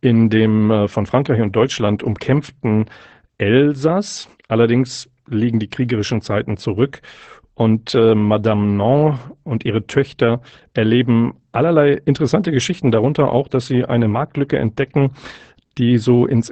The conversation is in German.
in dem äh, von Frankreich und Deutschland umkämpften Elsass. Allerdings liegen die kriegerischen Zeiten zurück und äh, Madame Nant und ihre Töchter erleben allerlei interessante Geschichten, darunter auch, dass sie eine Marktlücke entdecken, die so ins